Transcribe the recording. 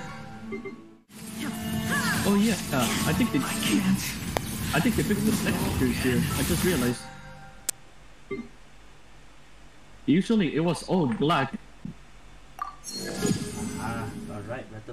Oh yeah, uh, I think they. I can't. I think they fixed the textures here. I just realized. Usually it was all black. Ah, alright, metal